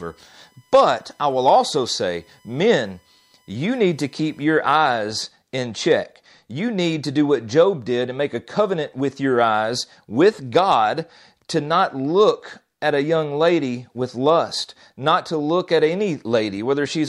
But I will also say, men, you need to keep your eyes in check. You need to do what Job did and make a covenant with your eyes, with God, to not look at a young lady with lust, not to look at any lady, whether she's